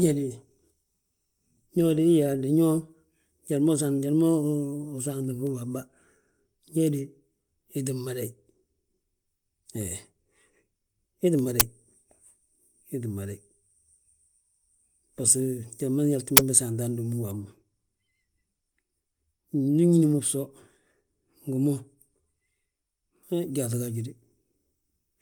ño, njali ma usaantini, njali ma usaanti fi bamba. Ñe de ii tti madayi, he, ii tti madayi, ii tti madayi, baso njali ma nyaltim bi saanti hando wammu. Ndi nñín mo bso, ngi mo, he gyaaŧi gaaji de,